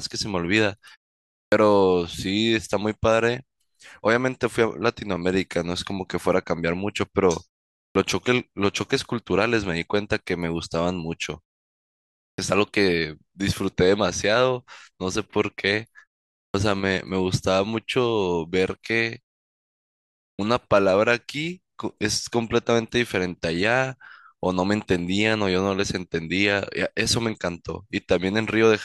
que se me olvida, pero sí está muy padre. Obviamente fui a Latinoamérica, no es como que fuera a cambiar mucho, pero los choques, los choques culturales me di cuenta que me gustaban mucho. Es algo que disfruté demasiado, no sé por qué. O sea, me, me gustaba mucho ver que una palabra aquí co- es completamente diferente allá, o no me entendían, o yo no les entendía. y a- Eso me encantó. Y también en Río de